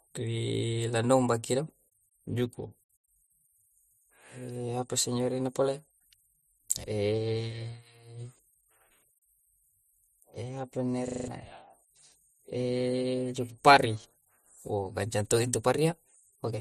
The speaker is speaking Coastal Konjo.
rii na nombakki do, juku. apasse injo arenna pole? apanni arennae? cumi pari. Owh kancang todo' intu paria. Oke